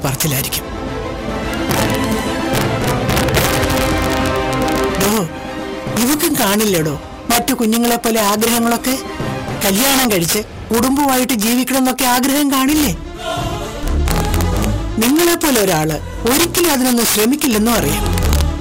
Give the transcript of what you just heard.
പറച്ചിലായിരിക്കും ഡോ ഇവക്കും കാണില്ലടോ മറ്റു കുഞ്ഞുങ്ങളെ പോലെ ആഗ്രഹങ്ങളൊക്കെ കല്യാണം കഴിച്ച് കുടുംബമായിട്ട് ജീവിക്കണം എന്നൊക്കെ ആഗ്രഹം കാണില്ലേ നിങ്ങളെ പോലെ ഒരാള് ഒരിക്കലും അതിനൊന്നും ശ്രമിക്കില്ലെന്നും അറിയാം